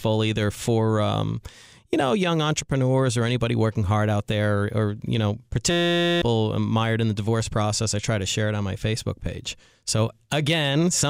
either for, um, you know, young entrepreneurs or anybody working hard out there, or, or, you know, particularly people mired in the divorce process, I try to share it on my Facebook page. So again,